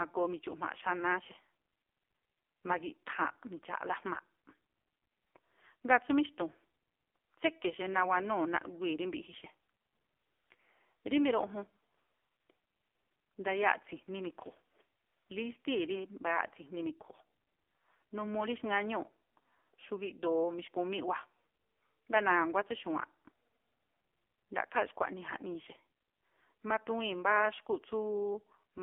ma̱goo mi̱dxu̱ꞌ jma̱a̱ꞌ xanáá xe, ma̱gi̱ꞌtha̱a̱nꞌ mi̱dxa̱a̱ꞌla jma̱a̱ꞌ, ngáa̱ tsú míxtu̱u̱n, tséke̱ xe, nawanúu̱ naꞌguii̱ rí mbiꞌji xe. Rí miruꞌjun, ndayáa̱ꞌ tsi̱jní mi̱khu̱u̱, lístíi̱ rí mbayáa̱ꞌ tsi̱jní mi̱khu̱u̱, numuu rí xŋáñúu̱ xú gíꞌdoo mixkúmíꞌ wáa̱, ngáa̱ na̱nguá tsú xu̱wáánꞌ, ra̱ꞌkháá xkua̱nii̱ jaꞌnii̱ xe, matuwii̱n mbáá xkúꞌ tsúúú